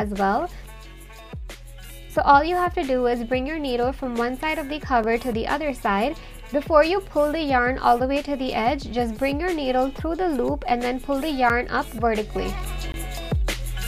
well. So all you have to do is bring your needle from one side of the cover to the other side. Before you pull the yarn all the way to the edge, just bring your needle through the loop and then pull the yarn up vertically.